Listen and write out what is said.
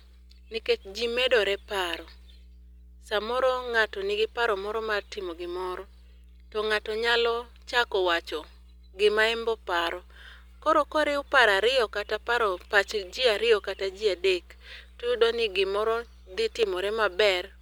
nikech ji medore paro. Samoro ngáto nigi paro moro mar timo gimoro, to ngáto nyalo chako wacho gima en be oparo. Koro koriw paro ariyo, kata pach ji ariyo kata ji adek, to iyudoni gimoro dhi timore maber